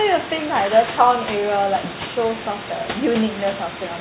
you think like the town area like shows off the uniqueness of Singapore